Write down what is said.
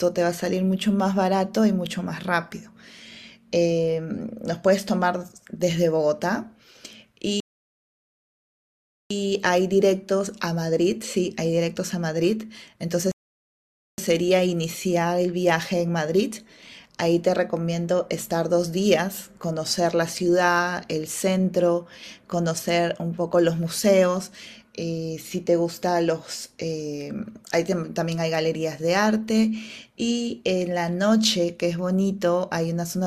te va a salir mucho más barato y mucho más rápido. Eh, los puedes tomar desde Bogotá y hay directos a Madrid, sí, hay directos a Madrid. Entonces sería iniciar el viaje en Madrid Ahí te recomiendo estar dos días, conocer la ciudad, el centro, conocer un poco los museos. eh, si te gusta los, eh, ahí tem- también hay galerías de arte. Y en la noche, que es bonito, hay una zona